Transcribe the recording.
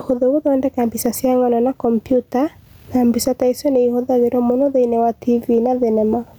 ũhũthũ gũthondeka mbica cia ng'ano na kompiuta, na mbica ta icio nĩ ihũthagĩrũo mũno thĩinĩ wa TiVi na thenema.